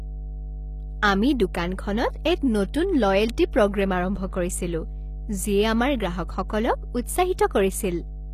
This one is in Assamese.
আমি দোকানখনত এক নতুন লয়েল্টী প্ৰগ্ৰেম আৰম্ভ কৰিছিলো যিয়ে আমাৰ গ্ৰাহকসকলক উৎসাহিত কৰিছিল।